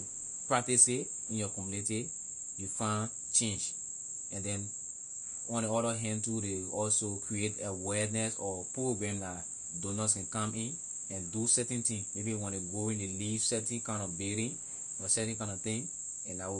practice it in your community you find change and then on ley other hand too they also create awareness or program la donors can come in and do certain thing maybe when ley going they leave certian kind of building or certian kind nor thing and that will